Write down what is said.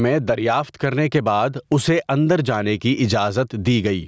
میں دریافت کرنے کے بعد اسے اندر جانے کی اجازت دی گئی۔